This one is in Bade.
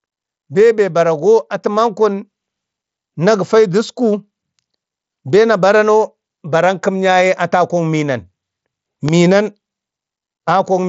bembe ɓarago atəmanko na gəfayee dusku, bena abarano baran atu manko abara nanuwan yaye atu akən minan, ako